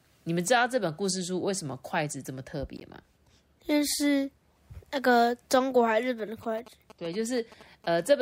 你们知道这本故事书为什么筷子这么特别吗？就是那个中国还是日本的筷子？对，就是呃，这